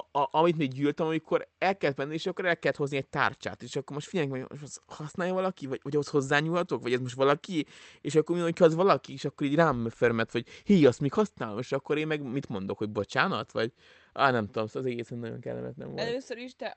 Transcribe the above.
a, amit még gyűltem, amikor el kellett menni, és akkor el kellett hozni egy tárcsát, és akkor most figyeljünk, hogy most használja valaki, vagy, vagy ahhoz hozzányúlhatok, vagy ez most valaki, és akkor mondom, hogy az valaki, és akkor így rám fermet, vagy hé, azt még használom, és akkor én meg mit mondok, hogy bocsánat, vagy á, nem tudom, szóval az egészen nagyon kellemetlen volt. Először is te